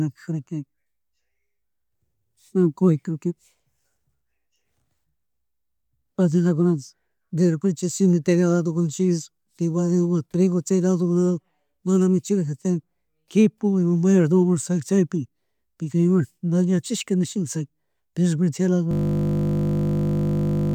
mirakajarkaka, chishna purirkanchik. Pallanakunapish chay ladokunamu mana michina karja quiipu, ima Mayorazgomamun rishash chaypi pika chayamudor, dañachishka nishpa derrepente chay lado asutidor